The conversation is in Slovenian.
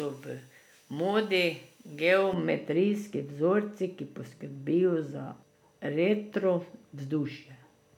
v modi geometrijski vzorci, ki poskrbijo za retro vzdušje.